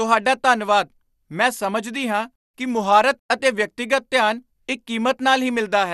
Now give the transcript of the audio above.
ਤੁਹਾਡਾ ਧੰਨਵਾਦ! ਮੈਂ ਸਮਝਦੀ ਹਾਂ ਕਿ ਮੁਹਾਰਤ ਅਤੇ ਵਿਅਕਤੀਗਤ ਧਿਆਨ ਇੱਕ ਕੀਮਤ ਨਾਲ ਹੀ ਮਿਲਦਾ